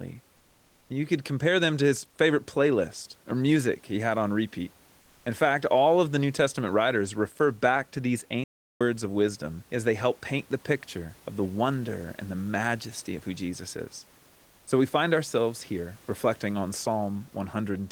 You could compare them to his favorite playlist or music he had on repeat. In fact, all of the New Testament writers refer back to these ancient words of wisdom as they help paint the picture of the wonder and the majesty of who Jesus is. So we find ourselves here reflecting on Psalm 110